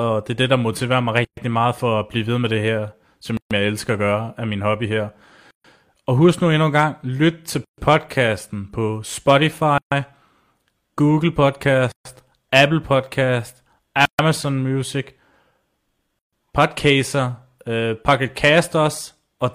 og det er det, der motiverer mig rigtig meget for at blive ved med det her, som jeg elsker at gøre af min hobby her. Og husk nu endnu en gang, lyt til podcasten på Spotify, Google Podcast, Apple Podcast, Amazon Music, Podcaster, uh, øh, Pocket Casters, og